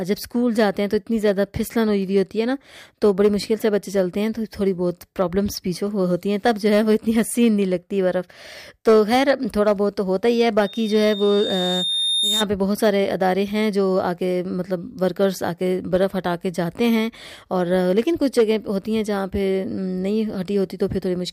जब स्कूल जाते हैं तो इतनी ज़्यादा फिसलन हुई हुई होती है ना तो बड़ी मुश्किल से बच्चे चलते हैं तो थोड़ी बहुत प्रॉब्लम्स भी जो हो होती हैं तब जो है वो इतनी हसीन नहीं लगती बर्फ़ तो खैर थोड़ा बहुत तो होता ही है बाकी जो है वो यहाँ पर बहुत सारे अदारे हैं जो आके मतलब वर्कर्स आके बर्फ़ हटा के जाते हैं और लेकिन कुछ जगह होती हैं जहाँ पर नहीं नहीं हटी होती तो फिर थोड़ी मुश्किल